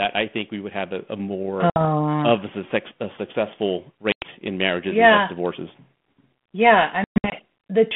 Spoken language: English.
that, I think we would have a, a more uh, of a, a, successful rate in marriages yeah. and less divorces. Yeah, I mean, I the